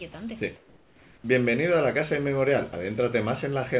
inquietante. Sí. Bienvenido a la casa inmemorial. Adéntrate más en la